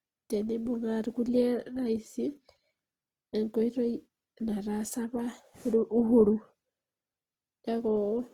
tenibung'a irkulie raising enkoitoi naatasa apa uhuru aa